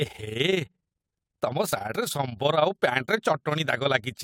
ଏହେ! ତମ ସାର୍ଟ୍‌ରେ ସମ୍ବର ଆଉ ପ୍ୟାଣ୍ଟ୍‌ରେ ଚଟଣୀ ଦାଗ ଲାଗିଚି